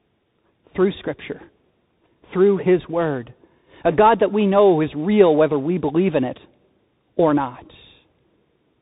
through Scripture, through His Word, a God that we know is real whether we believe in it or not.